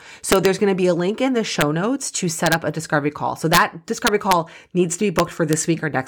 So there's going to be a link in the show notes to set up a discovery call. So that discovery call needs to be booked for this week or next